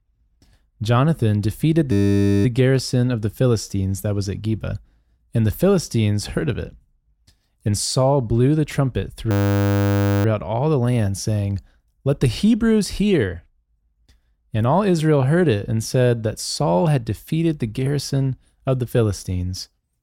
Jonathan defeated the garrison of the Philistines that was at Geba, and the Philistines heard of it. And Saul blew the trumpet throughout all the land, saying, Let the Hebrews hear. And all Israel heard it and said that Saul had defeated the garrison of the Philistines,